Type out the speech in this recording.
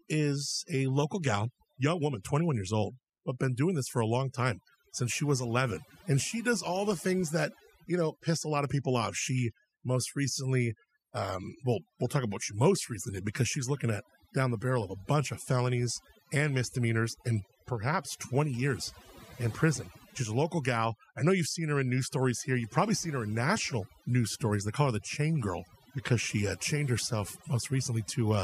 is a local gal, young woman, 21 years old, but been doing this for a long time since she was 11. And she does all the things that, you know, piss a lot of people off. She most recently, um, well, we'll talk about she most recently because she's looking at down the barrel of a bunch of felonies and misdemeanors and perhaps 20 years in prison. She's a local gal. I know you've seen her in news stories here. You've probably seen her in national news stories. They call her the Chain Girl because she uh, chained herself most recently to uh,